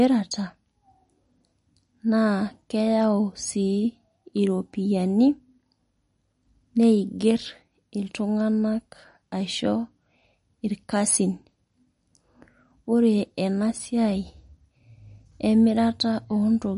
naa keyau sii iropiani neiger iltung'ana asho irkasin. Ore ena siai ee mirata oo